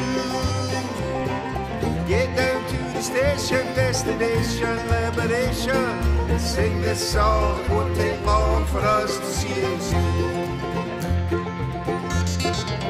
station, destination, liberation. Sing this song, what they want for us